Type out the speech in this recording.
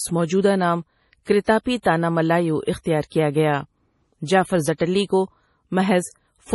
اس موجودہ نام کریتاپی تانہ ملایو اختیار کیا گیا جعفر زٹلی کو محض